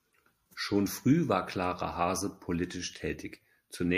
Schon früh war Klara Haase politisch tätig, zunächst